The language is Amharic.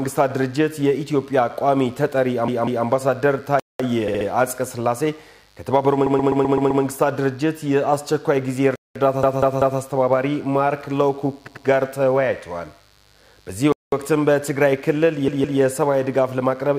መንግስታት ድርጅት የኢትዮጵያ ቋሚ ተጠሪ አምባሳደር ታዬ አጽቀ ስላሴ ከተባበሩ መንግስታት ድርጅት የአስቸኳይ ጊዜ እርዳታ አስተባባሪ ማርክ ሎውኩክ ጋር ተወያይተዋል። በዚህ ወቅትም በትግራይ ክልል የሰብአዊ ድጋፍ ለማቅረብ